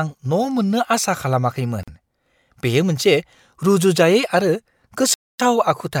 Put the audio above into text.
न' मोन्नो आसा खालामाखैमोन-बेयो मोनसे रुजुजायै आरो गोसोबोथाव आखुथाय!